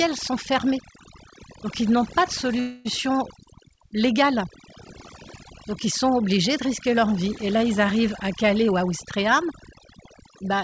sont fermées donc ils n'ont pas de solution légale donc ils sont obligés de risquer leur vie et là ils arrivent à Calais ou à Ouistreham bah,